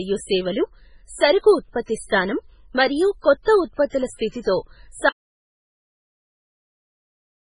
మరియు సేవలు, సరుకు ఉత్పత్తి స్థానం, మరియు కొత్త ఉత్పత్తుల స్థితితో